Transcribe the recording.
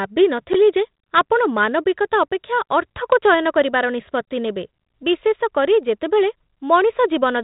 ଭାବି ନଥିଲି ଯେ ଆପଣ ମାନବିକତା ଅପେକ୍ଷା ଅର୍ଥକୁ ଚୟନ କରିବାର ନିଷ୍ପତ୍ତି ନେବେ, ବିଶେଷ କରି ଯେତେବେଳେ ମଣିଷ ଜୀବନ